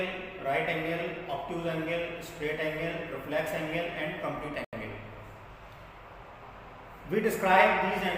angle right angle ऑक्टिव angle straight angle reflex angle and complete angle we describe these